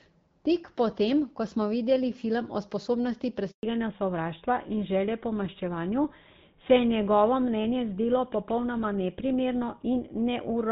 Tik po tem, ko smo videli film o sposobnosti preseganja sovraštva in želje po maščevanju, se je njegovo mnenje zdelo popolnoma neprimerno in